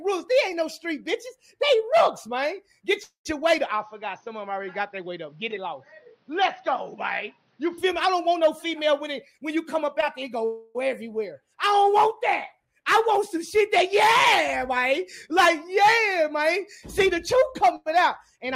rooks. They ain't no street bitches. They rooks, man. Get your weight up. I forgot some of them already got their weight up. Get it lost. Let's go, man. You feel me? I don't want no female when it when you come up out there, it go everywhere. I don't want that. I want some shit that yeah, man. Like yeah, man. See the truth coming out. And